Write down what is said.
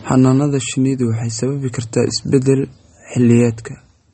Xannaanada shinnidu waxay sababi kartaa isbeddel xilliyeedka.